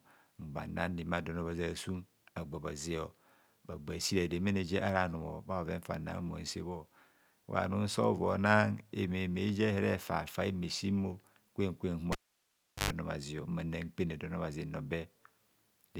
mgbanan reme adon obhazi asum agba bhaze agba bha si redemene je ara num bha bhoven fanna nhumor nsebho gwa num so vo nar imimi je here fa fai mme si mo kwen kwen nhumor don obhazio nnakpene don obhazi nnobe